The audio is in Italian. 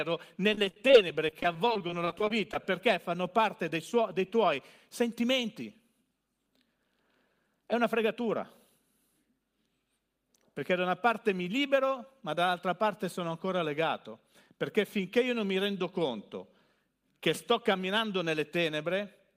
nelle tenebre che avvolgono la tua vita perché fanno parte dei, suo, dei tuoi sentimenti. È una fregatura, perché da una parte mi libero, ma dall'altra parte sono ancora legato, perché finché io non mi rendo conto che sto camminando nelle tenebre,